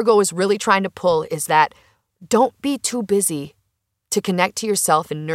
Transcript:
Virgo is really trying to pull is that don't be too busy to connect to yourself and